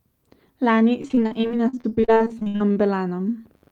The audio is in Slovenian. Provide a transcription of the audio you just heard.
Lani si na Emi nastopila z Nenom Belanom.